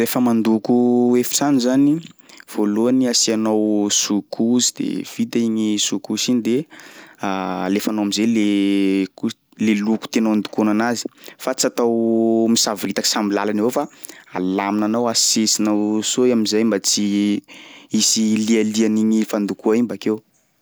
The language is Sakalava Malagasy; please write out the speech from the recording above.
Lefa mandoko efitrano zany, voalohany asianao sous couche de vita igny sous couche de alefanao am'zay le cous- le loko tianao andokoana anazy fa tsy atao misavoritaky samby làlany avao fa alaminanao asesinao soa i am'zay mba tsy hisy lialian'igny fandokoa igny bakeo.